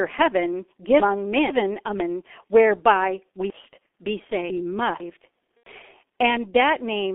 heaven given among men whereby we must be saved. And that name,